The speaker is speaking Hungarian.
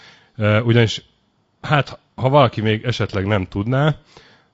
ugyanis hát ha valaki még esetleg nem tudná,